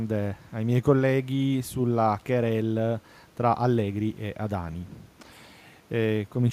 ai miei colleghi sulla querel tra Allegri e Adani. Eh, comincerei